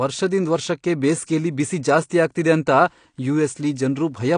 ವರ್ಷದಿಂದ್ ವರ್ಷಕ್ಕೆ ಬೇಸ್ಗೆಲಿ ಬಿಸಿ ಜಾಸ್ತಿ ಆಗ್ತಿದೆ ಅಂತ ಯುಎಸ್ಲಿ ಜನ್ರು ಭಯ